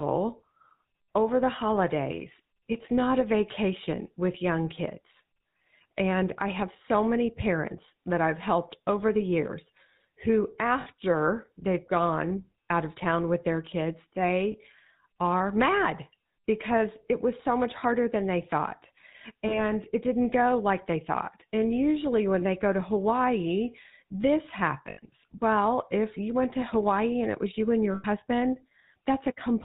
travel, over the holidays, it's not a vacation with young kids. And I have so many parents that I've helped over the years who, after they've gone out of town with their kids, they are mad because it was so much harder than they thought. And it didn't go like they thought. And usually, when they go to Hawaii, this happens. Well, if you went to Hawaii and it was you and your husband, that's a